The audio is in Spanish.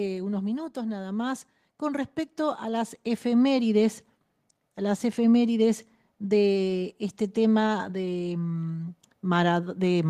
unos minutos nada más, con respecto a las efemérides, las efemérides de este tema mm, de, Maradona,